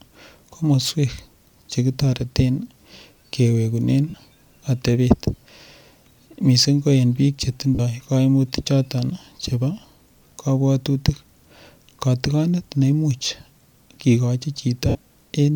komoswek Che kitoreten kewegunen atebet mising ko en bik Che tindoi koimutichoto chebo kabwatutik kotigonet ne imuchi kigochi chito